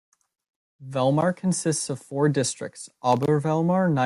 Vellmar consists of four districts: Obervellmar,